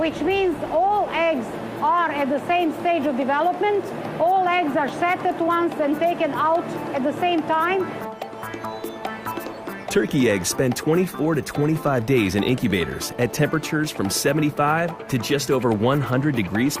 which means all eggs are at the same stage of development. All eggs are set at once and taken out at the same time. Turkey eggs spend 24 to 25 days in incubators at temperatures from 75 to just over 100 degrees